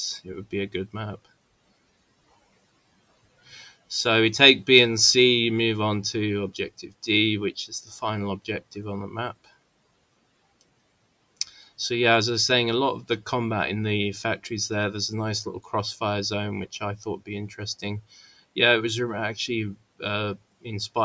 it would be a good map so we take B and C, move on to objective D, which is the final objective on the map. So yeah, as I was saying, a lot of the combat in the factories there, there's a nice little crossfire zone, which I thought would be interesting. Yeah, it was actually uh, inspired